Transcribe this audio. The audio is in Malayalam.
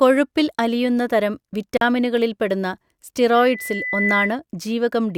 കൊഴുപ്പിൽ അലിയുന്ന തരം വിറ്റാമിനുകളിൽ പെടുന്ന സ്റ്റിറോയ്ഡ്‌സിൽ ഒന്നാണ് ജീവകം ഡി.